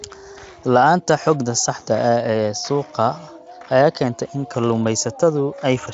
La'aanta xogta saxda ah ee suuqa ayaa keenta in kalluumaysatadu ay